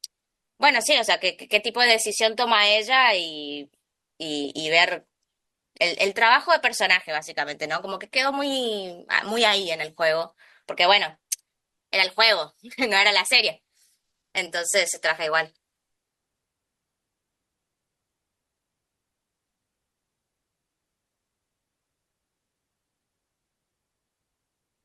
bueno, sí, o sea, qué, qué qué tipo de decisión toma ella y, y, y ver el, el trabajo de personaje, básicamente, ¿no? Como que quedó muy, ah, muy ahí en el juego, porque bueno, era el juego, no era la serie, entonces se trabaja igual.